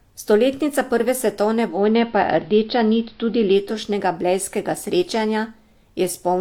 Stoletnica prve svetovne vojne pa je rdeča nit tudi letošnjega blejskega srečanja, je